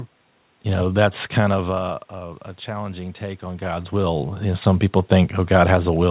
You know, that's kind of a, a, a challenging take on God's will. You know, some people think, oh, God has a will